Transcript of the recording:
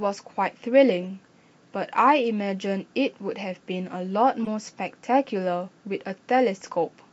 was quite thrilling but I imagine IT would have been A lot more spectacular with A telescope